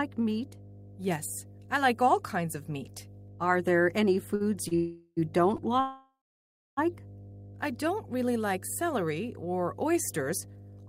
like meat? Yes, I like all kinds of meat. Are there any foods you don't like? I don't really like celery or oysters.